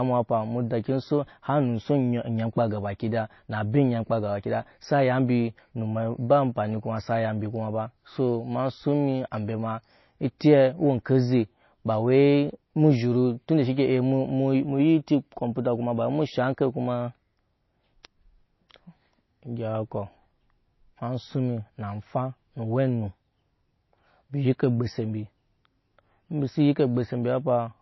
emu afa mu daki ensɔk har ne ensɔk anyankpe gabakida na abe nyamkpa gabakida na abe nyamkpa gabakida sa ya embi ba ampani kuma sa ya embi ba so ema sun ambe emu etiye owe enke eze bawe zhuu mu ya eti enkomputa kuma ba wei emu shaŋ enke kuma ema shuŋ emi afaŋ nu owe onum embi eyike obgose embi mbi si yike ogbose mbi apa